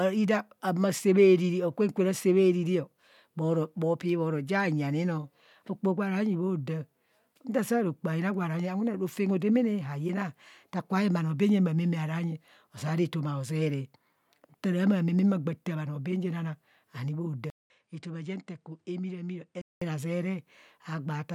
e or ma saa bha riri kwen kwen asaa bha riri o bhoro, bho pi bhoro jie anyi ani noo. Okpoho gwa ranyi bho daa nta saa ra okpoho hayina gwa ranyi re awune rofem hodam hayina. Akaku bha yen bhanri bhen jen bha mama o ara nyi, ozeara etoma ozeree nta ra ma mama ma gba taa bha aro bhan jen na etoma je nte kum amiramiro ezera zere. Haa gba